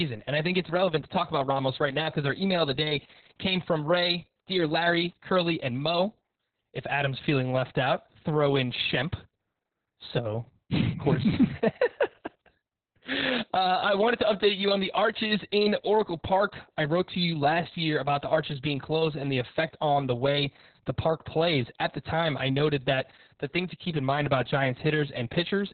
season. And I think it's relevant to talk about Ramos right now because our email of the day came from Ray, Dear Larry, Curly, and Moe. If Adam's feeling left out, throw in Shemp. So, of course. Uh, I wanted to update you on the arches in Oracle Park. I wrote to you last year about the arches being closed and the effect on the way the park plays. At the time, I noted that the thing to keep in mind about Giants hitters and pitchers